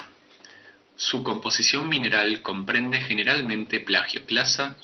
Su composición mineral comprende generalmente plagioclasa